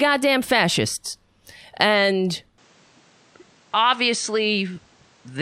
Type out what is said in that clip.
goddamn fascists, and obviously